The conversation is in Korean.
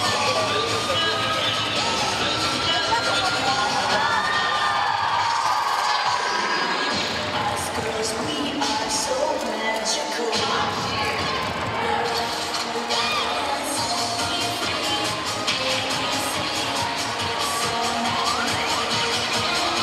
because we are